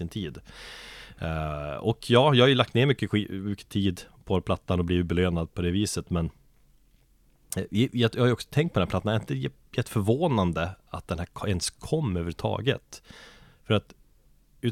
sin tid. Uh, och ja, jag har ju lagt ner mycket, mycket tid på plattan och blivit belönad på det viset men Eh, jag, jag har ju också tänkt på den här plattan, det är inte jätteförvånande att den här ens kom överhuvudtaget. För att, utan